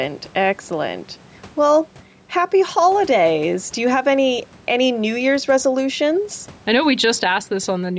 excellent. Well, happy holidays. Do you have any any New Year's resolutions? I know we just asked this on the New